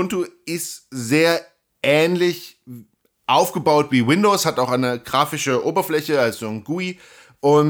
Ubuntu ist sehr ähnlich aufgebaut wie Windows, hat auch eine grafische Oberfläche, also ein GUI und